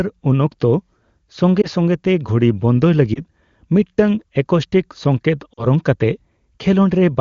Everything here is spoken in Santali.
ᱩᱱ ᱚᱠᱛᱚ ᱥᱚᱸᱜᱮ ᱥᱚᱸᱜᱮᱛᱮ ᱜᱷᱚᱲᱤ ᱵᱚᱱᱫᱚᱭ ᱞᱟᱹᱜᱤᱫ ᱢᱤᱫᱴᱟᱝ ᱮᱠᱳᱥᱴᱤᱠ ᱥᱚᱝᱠᱮᱛ ᱚᱨᱚᱝ ᱠᱟᱛᱮ ᱠᱷᱮᱞᱚᱸᱰᱨᱮ